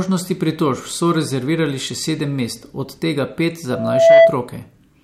možnosti pritožb so rezervirali še sedem mest, od tega pet za mlajše otroke.